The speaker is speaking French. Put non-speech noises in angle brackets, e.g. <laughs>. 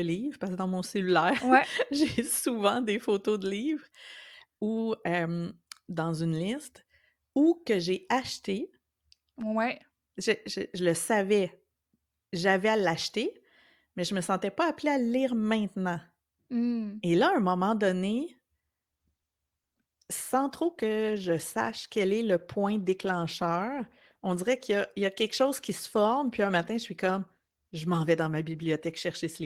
livres, parce que dans mon cellulaire, <laughs> j'ai souvent des photos de livres, ou dans une liste, ou que j'ai acheté. Ouais. Je, le savais. J'avais à l'acheter, mais je me sentais pas appelée à le lire maintenant. Mmh. Et là, à un moment donné, sans trop que je sache quel est le point déclencheur, on dirait qu'il y, a quelque chose qui se forme, puis un matin, je suis comme, je m'en vais dans ma bibliothèque chercher ce